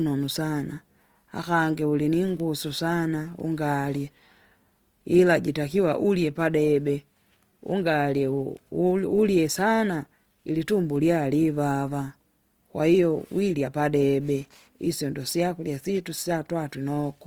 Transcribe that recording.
wunonu sana. Akange wuliningusu sana ungalye, ila jitakiwa ulye padebe, ungalye u- ulyu- ulyesana ilitumbo lyalivava kwahiyo wirya padebe, isyo ndosyakurya syitu syatwatunokwa.